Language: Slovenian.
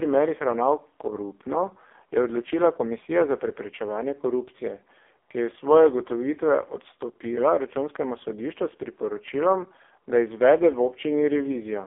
primerih ravnal koruptno, je odločila komisija za preprečevanje korupcije, ki je svoje ugotovitve odstopila računskemu sodišču s priporočilom, da izvede v občini revizijo.